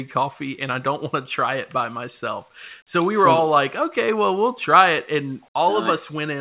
coffee and I don't want to try it by myself. So we were all like, okay, well, we'll try it. And all nice. of us went in